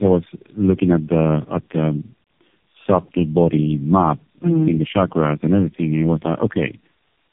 i was looking at the at the subtle body map and mm. seeing the chakras and everything it was like okay